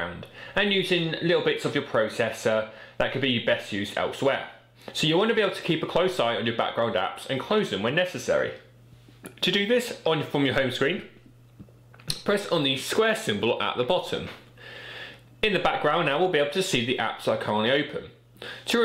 and using little bits of your processor that could be best used elsewhere. So you want to be able to keep a close eye on your background apps and close them when necessary. To do this on, from your home screen, press on the square symbol at the bottom. In the background now we'll be able to see the apps are currently open. To